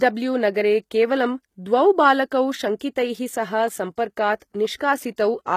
नगरे केवलं द्वौ बालकौ शङ्कितैः सह सम्पर्कात् निष्कासितौ